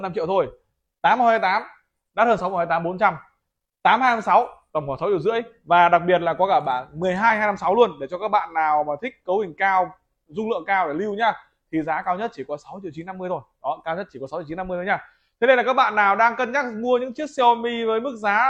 5 triệu thôi 8.28 đắt hơn 6.28 400 826 tầm khoảng 6 triệu rưỡi và đặc biệt là có cả bản 12 256 luôn để cho các bạn nào mà thích cấu hình cao dung lượng cao để lưu nhá thì giá cao nhất chỉ có 6 triệu 950 thôi đó cao nhất chỉ có 6 triệu 950 thôi nhá thế nên là các bạn nào đang cân nhắc mua những chiếc Xiaomi với mức giá